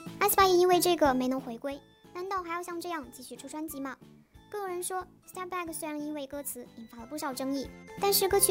SP 也因为这个没能回归，难道还要像这样继续出专辑吗？更有人说，Step Back 虽然因为歌词引发了不少争议，但是歌曲